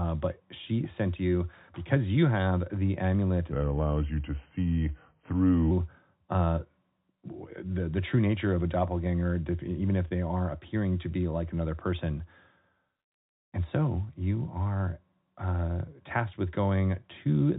Uh, but she sent you because you have the amulet that allows you to see through uh, the the true nature of a doppelganger, even if they are appearing to be like another person. And so you are uh, tasked with going to